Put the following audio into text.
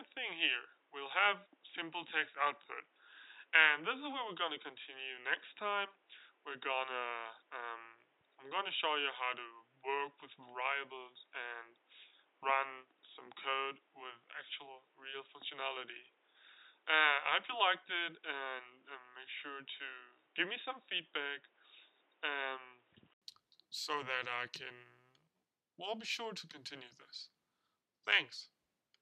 thing here. We'll have simple text output. And this is where we're going to continue next time. We're going to um, I'm going to show you how to work with variables and run some code with actual real functionality. Uh, I hope you liked it and, and, make sure to give me some feedback um, so that I can, well, be sure to continue this. Thanks.